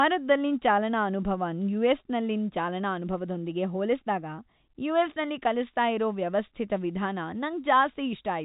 ಭಾರತದಲ್ಲಿನ್ ಚಾಲನಾ ಅನುಭವನ್ ಯುಎಸ್ನಲ್ಲಿನ್ ಚಾಲನಾ ಅನುಭವದೊಂದಿಗೆ ಹೋಲ್ಸಿದಾಗ, ಯುಎಸ್ನಲ್ಲಿ ಕಲಿಸ್ತಾ ಇರೋ ವ್ಯವಸ್ಥಿತ ವಿಧಾನ ನಂಗ್ ಜಾಸ್ತಿ ಇಷ್ಟ